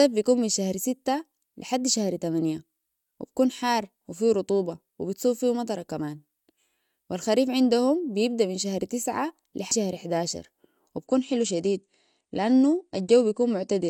بيكون من شهر سته لحد شهر تمنيه بيكون حار وفيه رطوبة وبتصب فيهو مطره كمان والخريف عندهم بيبدأ من شهر تسعه لشهر حداشر وبيكون حلو شديد لأنه الجو بيكون معتدل